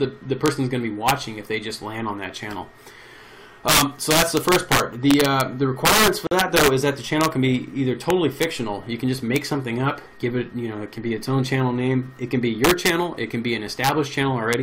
the, the is going to be watching if they just land on that channel. Um, so that's the first part. The uh, the requirements for that though is that the channel can be either totally fictional. You can just make something up, give it you know it can be its own channel name. It can be your channel. It can be an established channel already,